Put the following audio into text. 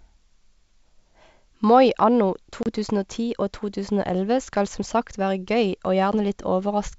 Moi anno 2010 og 2011 skal som sagt være gøy, og gjerne litt overraskende.